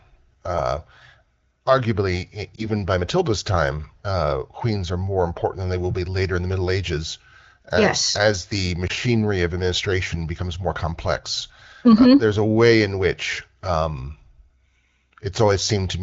uh, arguably even by Matilda's time, uh, queens are more important than they will be later in the Middle Ages. yes. As the machinery of administration becomes more complex, mm-hmm. Uh, there's a way in which um, it's always seemed to